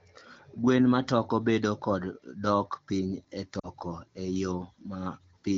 Ngwen matoko bedo kod dok piny etoko eyo ma apoya.